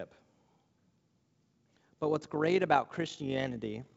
But what's great about Christianity